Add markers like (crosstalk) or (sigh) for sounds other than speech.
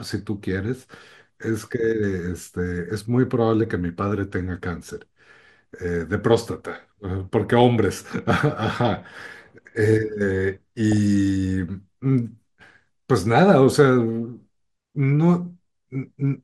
si tú quieres, es que este, es muy probable que mi padre tenga cáncer eh, de próstata, eh, porque hombres. (laughs) Ajá. Eh, eh, y mm, pues nada, o sea, no, n- n-